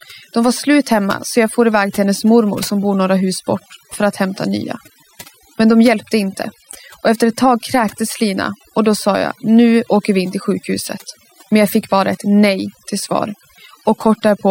De var slut hemma så jag for iväg till hennes mormor som bor några hus bort för att hämta nya. Men de hjälpte inte och efter ett tag kräktes Lina och då sa jag, nu åker vi in till sjukhuset. Men jag fick bara ett nej till svar. Och kort därpå